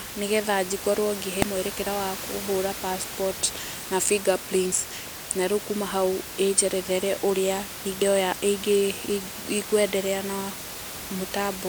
nĩgetha ngorwo ngĩheo mwerekera wa kũhũra passport na finger prints, na rĩu kuma hau ĩnjerethere ũrĩa ingĩoya, ngũenderea na mũtambo